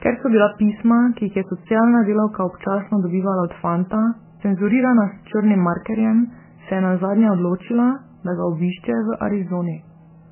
Ker so bila pisma, ki jih je socialna delavka občasno dobivala od fanta, cenzurirana s črnim markerjem, se je nazadnje odločila, da ga obišče v Arizoni.